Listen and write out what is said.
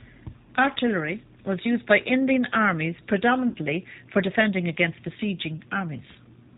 Artillery was used by Indian armies predominantly for defending against besieging armies.